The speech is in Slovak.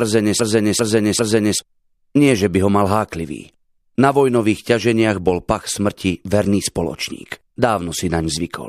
Namrzene Nie, že by ho mal háklivý. Na vojnových ťaženiach bol pach smrti verný spoločník. Dávno si naň zvykol.